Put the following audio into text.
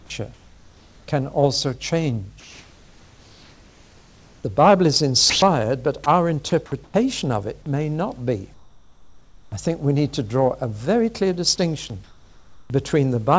can also change. The Bible is inspired, but our interpretation of it may not be. I think we need to draw a very clear distinction between the Bible